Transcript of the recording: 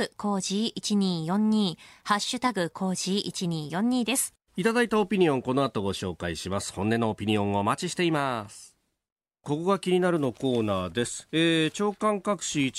グコージー1242、ハッシュタグコージー1242です。いただいたオピニオンこの後ご紹介します。本音のオピニオンをお待ちしています。ここが気になるのコーナーです。えー、長官各紙一